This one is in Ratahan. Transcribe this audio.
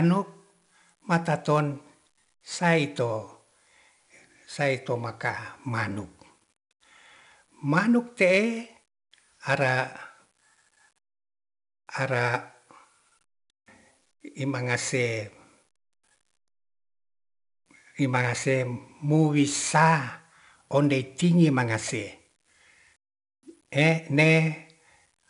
manuk mataton saito, saikto maka manuk, manuk te'e ara. ara imangase muwisa ondei cinge mangase e'ne